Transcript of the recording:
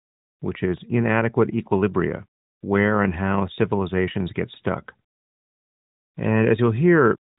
which is Inadequate Equilibria Where and How Civilizations Get Stuck. And as you'll hear,